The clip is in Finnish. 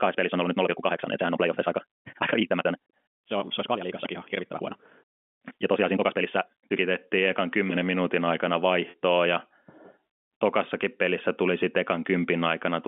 kahdessa pelissä on ollut nyt 0,8, että sehän on playoffeissa aika, aika riittämätön. Se, on, se olisi kaljaliigassakin ihan hirvittävä huono. Ja tosiaan siinä tokas pelissä tykitettiin ekan 10 minuutin aikana vaihtoa ja tokassakin pelissä tuli sitten ekan kympin aikana,